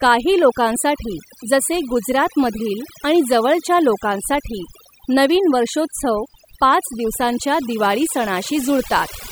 काही लोकांसाठी, जसे गुजरातमधील आणि जवळच्या लोकांसाठी, नवीन वर्षोत्सव पाच दिवसांच्या दिवाळी सणाशी जुळतात.